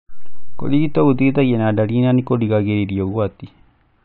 Kũrigito gũteithagia na dariri na nĩkũrigagĩrĩria ũgwati.